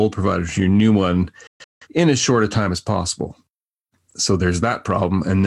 old provider to your new one in as short a time as possible. So there's that problem. And